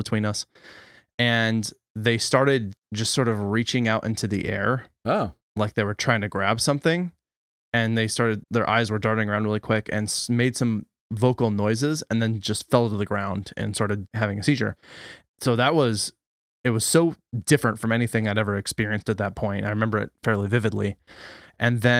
between us. And they started just sort of reaching out into the air. Oh. Like they were trying to grab something. And they started, their eyes were darting around really quick and made some vocal noises and then just fell to the ground and started having a seizure. So that was it was so different from anything I'd ever experienced at that point. I remember it fairly vividly. And